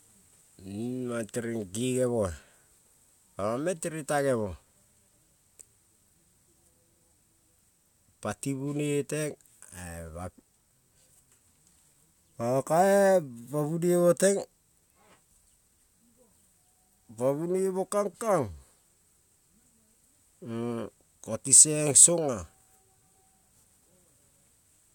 mang tereng kenge mo-a, pa mang-meng tereng tange mo pa ti bunei teng pa bulne mo-teng, pa bunie mo kang kang ko ti seng song-a